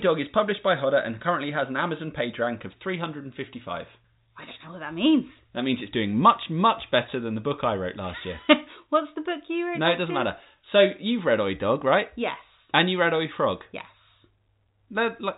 Dog is published by Hodder and currently has an Amazon page rank of 355. I don't know what that means. That means it's doing much, much better than the book I wrote last year. What's the book you wrote? No, it doesn't year? matter. So you've read Oi Dog, right? Yes. And you read Oi Frog? Yes. They're like